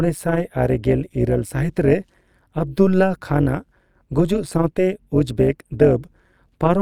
ᱜᱮᱞᱢᱚᱲᱮᱥᱟᱭ ᱟᱨᱮᱜᱮᱞ ᱤᱨᱟᱹᱞ ᱥᱟᱹᱦᱤᱛᱨᱮ ᱟᱵᱽᱫᱩᱞᱞᱟᱦ ᱠᱷᱟᱱᱟᱜ ᱜᱩᱡᱩᱜ ᱥᱟᱣᱛᱮ ᱩᱡᱽᱵᱮᱠ ᱫᱟᱹᱵᱽ ᱯᱟᱨᱚᱢ